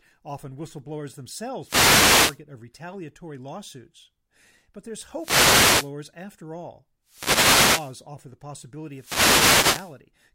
Often whistleblowers themselves become the target of retaliatory lawsuits. But there's hope for whistleblowers after all. New laws offer the possibility of confidentiality